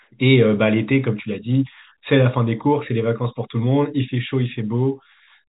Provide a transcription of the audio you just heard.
Et euh, bah, l'été, comme tu l'as dit, c'est la fin des cours, c'est les vacances pour tout le monde. Il fait chaud, il fait beau.